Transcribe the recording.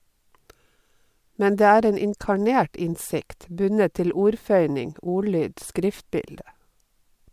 Men det er en inkarnert innsikt, bundet til ordføyning, ordlyd, skriftbilde.